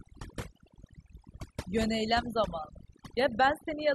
Yöneylem zamanı. Ya ben seni ya